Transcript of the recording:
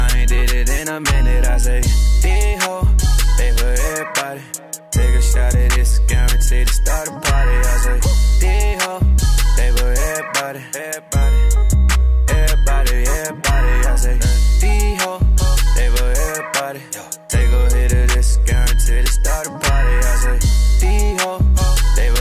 minute I say, D-ho, they for everybody. Take a shot at this, guaranteed to start a party. I say, D-ho, they for everybody. Everybody, everybody, everybody. I say, D-ho, they for everybody. Take a